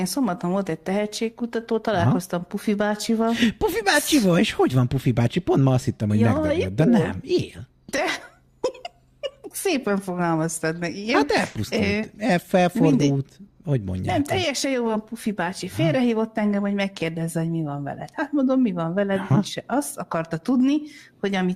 szombaton volt egy tehetségkutató, találkoztam Aha. Pufi bácsival. Pufi bácsival? És hogy van Pufi bácsi? Pont ma azt hittem, hogy ja, megdöglött, de nem, él. De... Szépen fogalmaztad meg, igen. Hát elpusztult, felfordult, hogy mondják? Nem, teljesen jó van, Pufi bácsi. Félrehívott engem, hogy megkérdezze, hogy mi van veled. Hát mondom, mi van veled, Aha. és azt akarta tudni, hogy amit